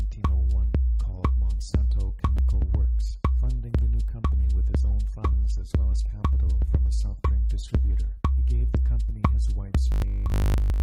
1901, called Monsanto Chemical Works, funding the new company with his own funds as well as capital from a soft drink distributor. He gave the company his wife's